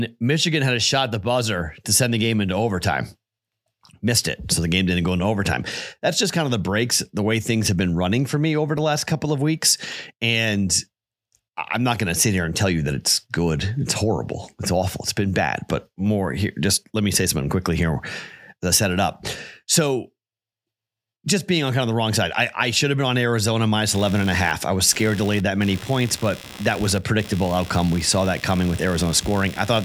Michigan had a shot the buzzer to send the game into overtime missed it. So the game didn't go into overtime. That's just kind of the breaks, the way things have been running for me over the last couple of weeks. And I'm not going to sit here and tell you that it's good. It's horrible. It's awful. It's been bad. But more here, just let me say something quickly here. As I set it up. So just being on kind of the wrong side. I, I should have been on Arizona minus 11 and a half. I was scared to lay that many points, but that was a predictable outcome. We saw that coming with Arizona scoring. I thought